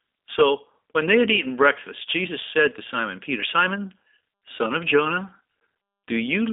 So, when they had eaten breakfast, Jesus said to Simon Peter, Simon, son of Jonah, do you